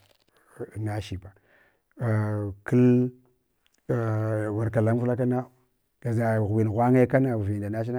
nashiba a’a warka langaf lakena, gaʒa ghuen ghwange kana vinda nach na